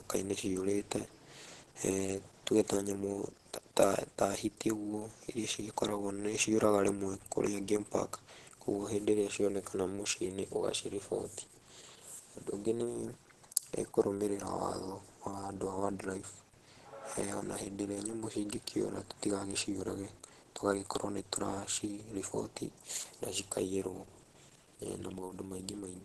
gĩthaka-inĩ cĩũrĩte, tũge ta nyamũ ta hiti ũguo irĩa cigĩkoragwo nĩ cioraga rĩmwe kũrĩa gamepark kwa ũguo rĩrĩa cionekana mũcĩ-inĩ ũgaciriboti. Ũndũ ũngĩ nĩ kũrũmĩrira watho wa andũ a wild life ona hĩndĩ ĩrĩa nyamũ cĩngĩkĩura tũtigagĩciũrage tũgagĩkorwo nĩtũraciriboti cikaĩyĩrwo na maũndũ maingĩ